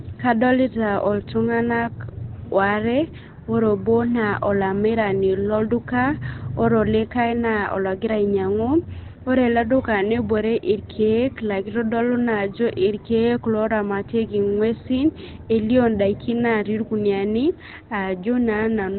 kadolita iltung'anak aare ore obo naa olamirani lolduka ore olikae naa ologira ainyiang'u ore ele duka nebore irkeek laa kitodolu naa ajo irkeek looramatieki ng'uesi elio indaikin naatii irkuniyiani ajo naa nanu